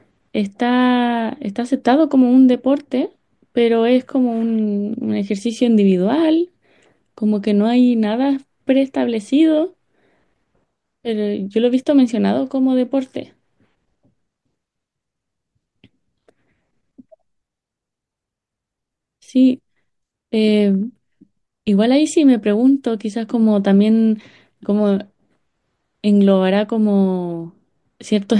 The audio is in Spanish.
está, está aceptado como un deporte, pero es como un un ejercicio individual, como que no hay nada preestablecido. Eh, yo lo he visto mencionado como deporte. Sí, eh, igual ahí sí me pregunto, quizás como también como englobará como ciertos